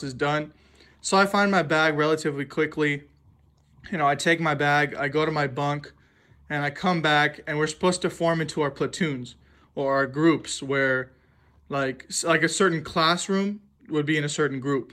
is done. So I find my bag relatively quickly. You know, I take my bag, I go to my bunk, and I come back and we're supposed to form into our platoons or our groups where like like a certain classroom would be in a certain group.